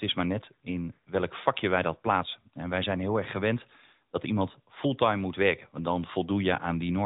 is maar net in welk vakje wij dat plaatsen. En wij zijn heel erg gewend dat iemand fulltime moet werken, want dan voldoe je aan die norm